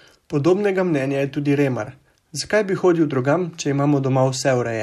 Podobnega mnenja je tudi Remar: "Zakaj bi hodil drugam, če imamo doma vse